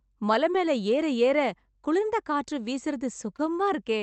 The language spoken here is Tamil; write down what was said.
மலை மேல ஏற ஏற, குளிர்ந்த காற்று வீசுறது சுகமா இருக்கே...